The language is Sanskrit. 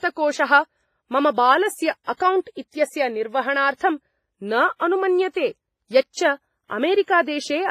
वित्तकोषः मम बालस्य अकौण्ट् इत्यस्य निर्वहणार्थं न अनुमन्यते यच्च अमेरिकादेशे